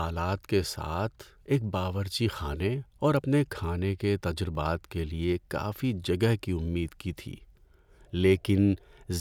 آلات کے ساتھ ایک باورچی خانے اور اپنے کھانے کے تجربات کے لیے کافی جگہ کی امید کی تھی، لیکن